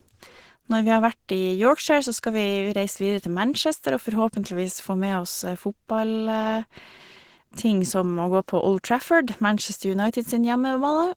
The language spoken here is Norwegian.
Når vi har vært i Yorkshire, så skal vi vi reise videre til Manchester og forhåpentligvis få med oss fotballting som å gå på Old Trafford, Manchester United sin hjemmebane.